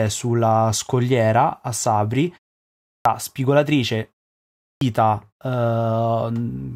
sulla scogliera a Sabri di questa spigolatrice vestita eh,